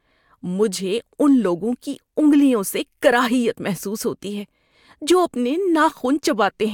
مجھے ان لوگوں کی انگلیوں سے کراہیت محسوس ہوتی ہے جو اپنے ناخن چباتے ہیں۔